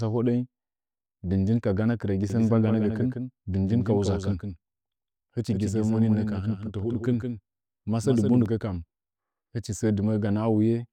hodəng, din njin ka gana krəgi səə inbagana gəkɨn, dɨn njin ka wuʒakin hichi səə mroninnəkam hin nu pila’ hudkɨn masə dɨ bundɨkə kam hichi səə dɨməəgana nouye